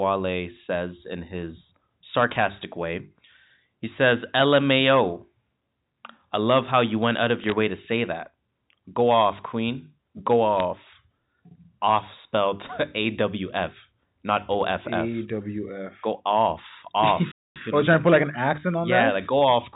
Wale says in his sarcastic way, he says, LMAO. I love how you went out of your way to say that. Go off, Queen. Go off. Off spelled AWF. not OFF. Go off, off. oh, trying to put like an accent on yeah, that? Yeah, like go off,